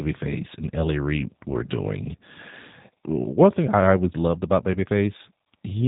Babyface and L.A. Reid were doing. One thing I always loved about Babyface he